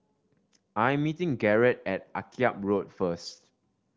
I am meeting Garett at Akyab Road first